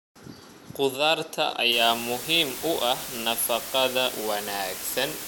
Khudaarta ayaa muhiim u ah nafaqada wanaagsan.